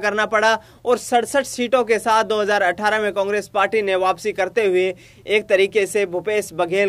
करना पड़ा और सड़सठ सीटों के साथ 2018 में कांग्रेस पार्टी ने वापसी करते हुए एक तरीके से भूपेश बघेल